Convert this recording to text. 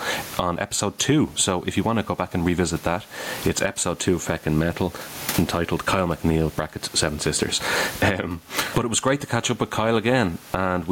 on episode two. So if you want to go back and revisit that, it's episode two, Feckin' Metal, entitled Kyle McNeil brackets Seven Sisters. Um, but it was great to catch up with Kyle again, and